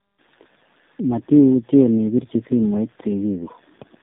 Matiutyen ibirchi simet sigiiguk